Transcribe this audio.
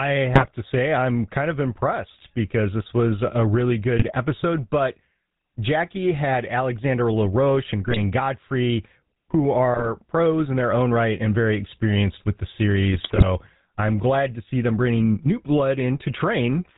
have to say, I'm kind of impressed because this was a really good episode, but Jackie had Alexander LaRoche and Grainne Godfree, who are pros in their own right and very experienced with the series. So I'm glad to see them bringing new blood in to train